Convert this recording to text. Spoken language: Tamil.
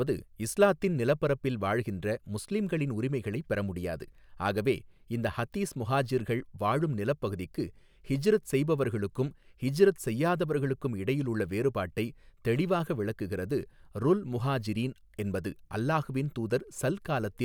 இஸ்லாத்தின் நிலப்பரப்பில் வாழ்கின்ற முஸ்லிம்களின் உரிமைகளை பெறமுடியாது ஆகவே இந்த ஹதீஸ் முஹாஜிர்கள் வாழும் நிலப்பகுதிக்கு ஹிஜ்ரத் செய்பவர்களுக்கும் ஹிஜ்ரத் செய்யாதவர்களுக்கும் இடையிலுள்ள வேறுபாட்டை தெளிவாக விளக்குகிறது ருல் முஹாஜிரீன் என்பது அல்லஹ்வின் தூதர்ஸல் காலத்தில்